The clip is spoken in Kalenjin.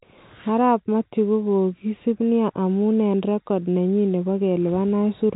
Arap Mathew kokokisip nia amun eng record nenyin nebo kelipan isurut.